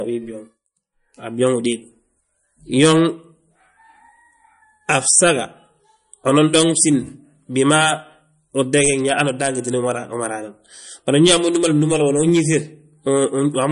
a bii byooŋ, a byooŋ wi déelu. Byooŋ, a fsaga, inan dooŋ bsín bi ma uteegin yaa hanu udan gitini wi ma raanan. Ndu uyaa mo nyaa bnúmli bolo, hín yifir wammu